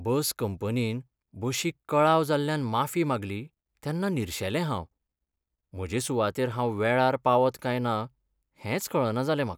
बस कंपनीन बशीक कळाव जाल्ल्यान माफी मागली तेन्ना निरशेलें हांव. म्हजे सुवातेर हांव वेळार पावत काय ना हेंच कळना जालें म्हाका.